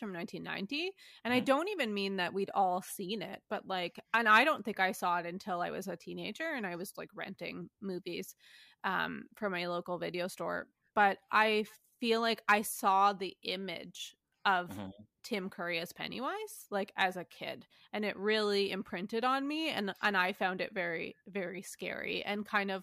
from 1990. And mm-hmm. I don't even mean that we'd all seen it, but like, and I don't think I saw it until I was a teenager and I was like renting movies um, from my local video store. But I feel like I saw the image of mm-hmm. Tim Curry as Pennywise, like as a kid, and it really imprinted on me, and and I found it very very scary and kind of